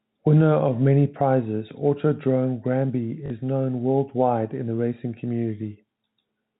Winner of many prizes Autodrome Granby is known worldwide in the racing community.